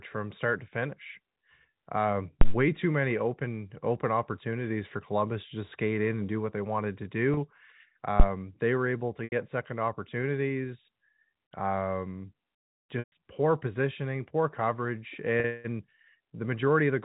from start to finish um, way too many open open opportunities for Columbus to just skate in and do what they wanted to do. Um, they were able to get second opportunities. Um, just poor positioning, poor coverage, and the majority of the